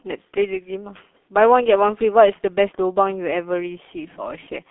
like play the game ah buy one get one free what is the best lobang you ever receive or share